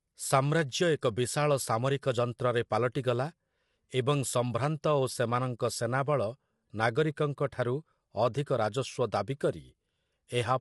ସାମ୍ରାଜ୍ୟ ଏକ ବିଶାଳ ସାମରିକ ଯନ୍ତ୍ରରେ ପାଲଟିଗଲା, ଏବଂ ସମ୍ଭ୍ରାନ୍ତ ଓ ସେମାନଙ୍କ ସେନାବଳ ନାଗରିକଙ୍କଠାରୁ ଅଧିକ ରାଜସ୍ୱ ଦାବି କରି ଏହା